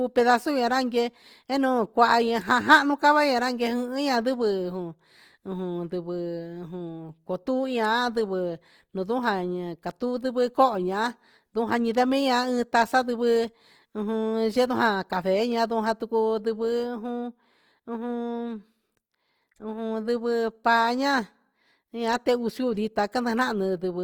pedazo ñanrakie, eño kuaña'a jajanó kava ñanje rauña'a nrivii jun ujun ndivii ujun kutuian ndivii nujun jan ña'a, katu ndivikoña'a ndujan ñi'a ndavi ihan taxa ndingui jun yendojan kaveña'a ndova tuku ndeven jun ujun ndeven paña'a ñate uxuu ndita kanana nendivii